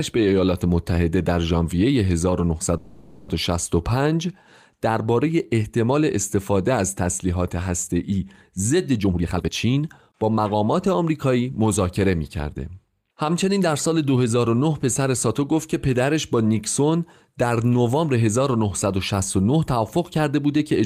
به ایالات متحده در ژانویه 1965 درباره احتمال استفاده از تسلیحات هسته‌ای ضد جمهوری خلق چین با مقامات آمریکایی مذاکره می‌کرد. همچنین در سال 2009 پسر ساتو گفت که پدرش با نیکسون در نوامبر 1969 توافق کرده بوده که